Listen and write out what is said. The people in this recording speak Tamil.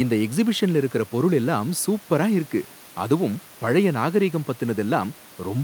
இந்த எக்சிபிஷன்ல இருக்குற பொருள் எல்லாம் சூப்பரா இருக்கு, அதுவும் பழைய நாகரிகம் பத்தினதெல்லாம்